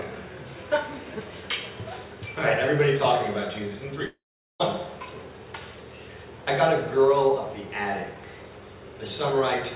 All right, everybody talking about Jesus in three One, I got a girl up the attic. The summer I